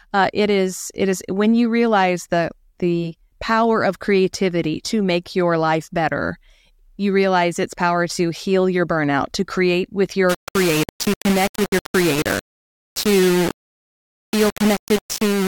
Uh, it is it is when you realize the the power of creativity to make your life better. You realize its power to heal your burnout, to create with your create, to connect with your creator, to feel connected to